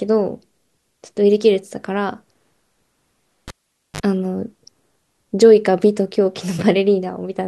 ど、ちょっと売り切れてたから、あの、ジョイカ、美と狂気のバレリーナを見た